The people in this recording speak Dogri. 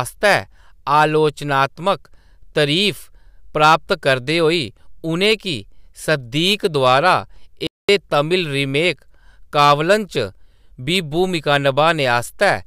आस्तै आलोचनात्मक तरीफ प्राप्त करदे होई, उʼनें गी सिद्दीक़ द्वारा एह्‌‌‌दे तमिल रीमेक, कावलन च बी भूमिका निभाने आस्तै